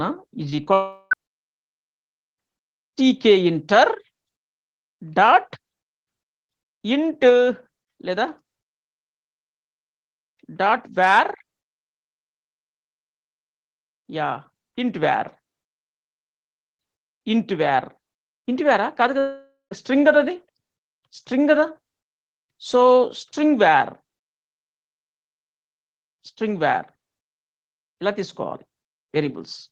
is equal TK inter dot int లేదా dot var యా var var ఇంటి వేరా కాదు స్ట్రింగ్ కదా అది స్ట్రింగ్ కదా so string wear string wear ఇలా తీసుకోవాలి వేరియబుల్స్